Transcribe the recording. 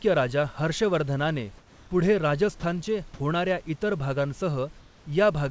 राजा हर्षवर्धनाने पुढे राजस्थानचे होणार्या इतर भागांसह या